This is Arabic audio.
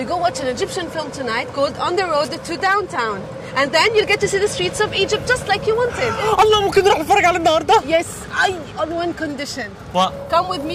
we go watch an Egyptian film tonight called On the Road to Downtown and then you'll get to see the streets of Egypt just like you wanted. الله ممكن نروح نتفرج عليه النهارده؟ Yes, I on one condition. What? Come with me